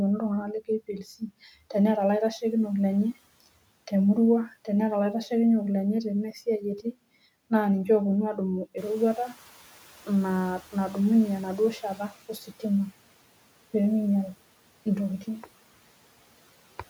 eponu laasak le kplc temurua tenea olaisekino lenye tenamuruanabninche oponu Aya eroruata nadumunyebenaduo shat asitima peminyala toki